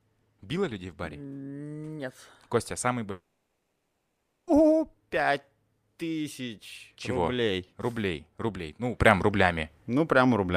Била людей в баре? Нет. Костя, самые большие Ого, пять тысяч Чего? рублей. Рублей, рублей. Ну, прям рублями. Ну, прям рублями. Прям